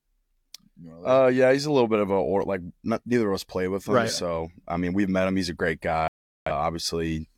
Uh, yeah, he's a little bit of a or like not, neither of us play with him. Right. So I mean, we've met him. He's a great guy. obviously,